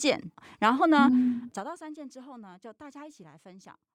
件，然后呢，找到三件之后呢，就大家一起来分享。